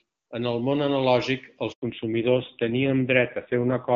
En el món analògic, els consumidors teníem dret a fer una